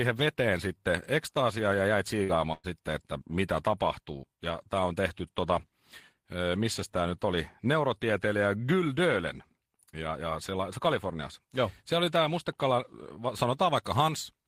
siihen veteen sitten ekstaasia ja jäi siigaamaan sitten sitten, että mitä tapahtuu. Ja tämä on tehty, tota, missä tämä nyt oli, neurotieteilijä Gyldölen, ja, ja siellä, se Kaliforniassa. Joo. Siellä oli tämä mustekala, sanotaan vaikka Hans,